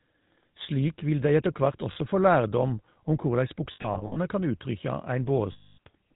Slik vil dei etter kvart også få lærdom om korleis bokstavane kan uttrykkja ein bodskap.